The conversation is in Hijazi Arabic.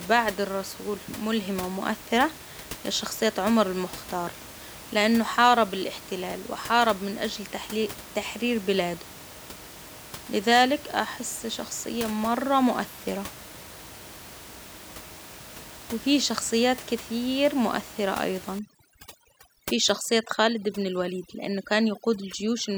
بعد الرسول ملهمة ومؤثرة، هي شخصية عمر المختار، لإنه حارب الإحتلال، وحارب من أجل تحلي تحرير بلاده، لذلك أحس شخصية مرة مؤثرة، وفي شخصيات كثير مؤثرة أيضا، فيه شخصية خالد بن الوليد لإنه كان يقود الجيوش